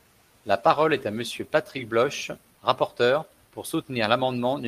La parole est à Monsieur Patrick Bloche, rapporteur, pour soutenir l’amendement